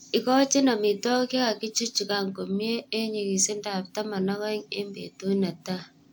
Ikochin omitwokik chekakichukchukan komie en nyikisindab 12g en betut netai.